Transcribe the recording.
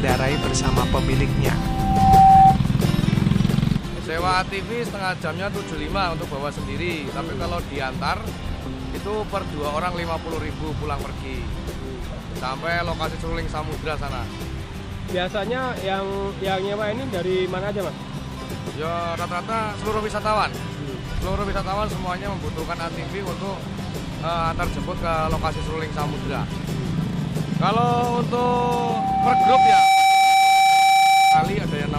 dikendarai bersama pemiliknya. Sewa ATV setengah jamnya 75 untuk bawa sendiri, tapi kalau diantar itu per dua orang puluh ribu pulang pergi sampai lokasi seruling Samudra sana biasanya yang yang nyewa ini dari mana aja mas? ya rata-rata seluruh wisatawan seluruh wisatawan semuanya membutuhkan ATV untuk uh, antar jemput ke lokasi seruling Samudra kalau untuk per grup ya masing-masing ada yang tujuh kali ada yang